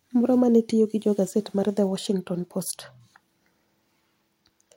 Moro ma ne tiyo gi jo gaset mar The Washington Post